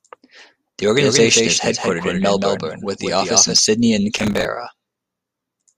The organisation is headquartered in Melbourne with offices in Sydney and Canberra.